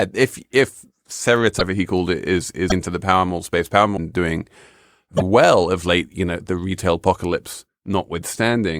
if if Seritage whatever he called it is is into the power mall space power malls been doing well of late you know the retail apocalypse notwithstanding